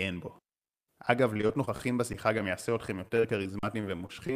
בו. אגב, להיות נוכחים בשיחה גם יעשה אתכם יותר כריזמטיים ומושכים,